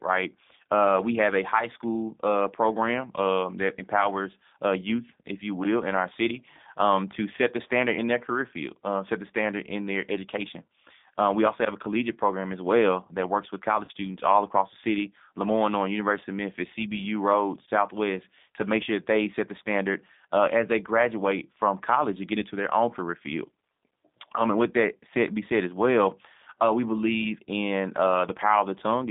Right? Uh, we have a high school uh, program um, that empowers uh, youth, if you will, in our city um, to set the standard in their career field, uh, set the standard in their education. Um, we also have a collegiate program as well that works with college students all across the city, LeMoyne-Owen University of Memphis, CBU Rhodes, Southwest, to make sure that they set the standard uh, as they graduate from college and get into their own career field. Um, and with that said, be said as well, uh, we believe in uh, the power of the tongue,